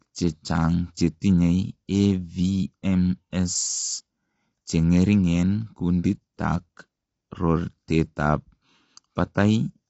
chechang chetinyei AVMs chengering en kundit ak rotet ab batai, angot ko miten